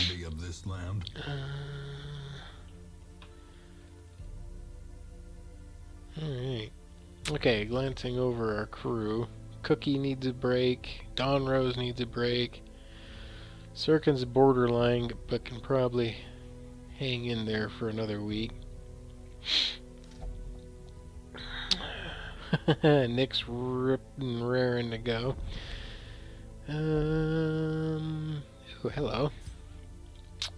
envy of this land. Uh, all right. Okay, glancing over our crew. Cookie needs a break. Don Rose needs a break. Sirkin's borderline, but can probably hang in there for another week. Nick's ripping, raring to go. Um, hello.